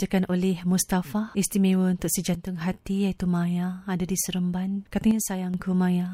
oleh Mustafa Istimewa untuk si jantung hati iaitu Maya Ada di Seremban Katanya sayangku Maya